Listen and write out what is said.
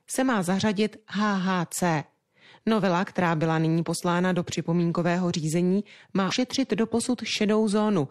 se má zařadit HHC. Novela, která byla nyní poslána do připomínkového řízení, má ošetřit doposud šedou zónu,